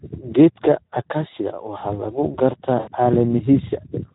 Geedka akasiya waxaa lagu gartaa caleemahiisa.